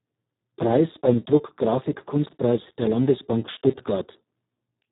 Preis beim Druckgraphik-Kunstpreis der Landesbank Stuttgart.